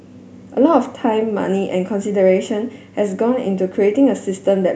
a lot of time money and consideration has gone into creating a system that